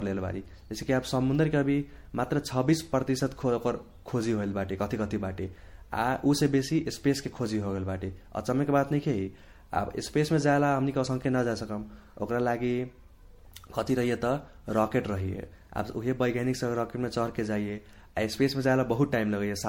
कर्लेले बारी । जैसे कि आब समुन्दरके अभी मात्र छबीस पर्तिसत ओकर खोजी होएल बाटे कथी कथी बाटे । आ उसे बेसी सपकेके खोजी होगेल बाटे अचम्मके बात नैखे इ । आब स्पेसमे जाएला हमनीके असंके न जाएसकम ओकरा लागि कथी रहैये त रॉकेट रहैये । आब उइहे वैज्ञानिकसब सब रॉकेटमे चढके जाइये । आ स्पेसमे जाएला बहुत टाइम लगैये,